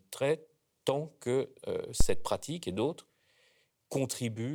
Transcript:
mettrai tant que cette pratique et d'autres contribuent